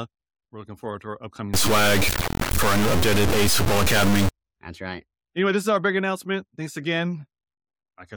We're looking forward to our upcoming swag for our new updated Ace Football Academy. That's right. Anyway, this is our big announcement. Thanks again. Like I